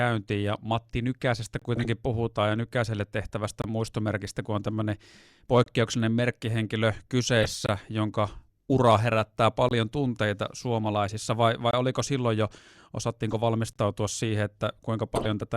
käyntiin ja Matti Nykäsestä kuitenkin puhutaan ja Nykäselle tehtävästä muistomerkistä, kun on tämmöinen poikkeuksellinen merkkihenkilö kyseessä, jonka ura herättää paljon tunteita suomalaisissa, vai, vai oliko silloin jo, osattiinko valmistautua siihen, että kuinka paljon tätä